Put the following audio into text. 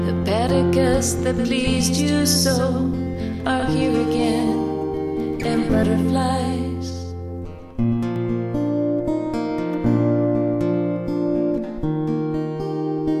The paticas that pleased you so are here again, and butterflies.